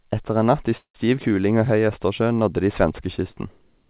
Etter en natt i stiv kuling og høy Østersjø nådde de svenskekysten.